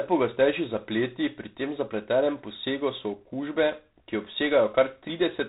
Najpogostejši zapleti pri tem zapletenem posegu so okužbe, ki obsegajo kar trideset